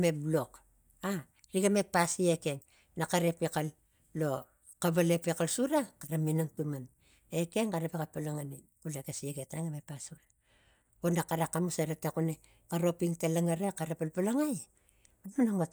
ma lo cavala ep axal sura xara minang tuman ekang cara vexa polongani xula ga siak etang vo noxara axamus xara taxuni xara opi talangarae xara palpalangai mamara ngot